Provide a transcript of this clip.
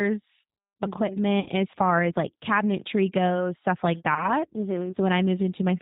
mm-hmm. equipment as far as like cabinetry goes, stuff like that. Mm-hmm. So when I moved into my